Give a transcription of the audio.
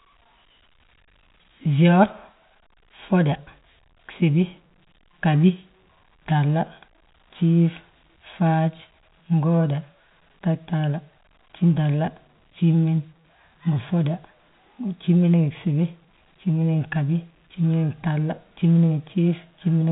fyoor, ffoda, gsibi, ghabi, gtahla, gjiif, faaj, ngooda, gtatahla, gjintahla gjimin, gjimin ngi ffoda, gjimin ngi gsibi, gjimin ngi ghabi, gjimin ngi gtahla, gjimin ngi gjiif, gjimin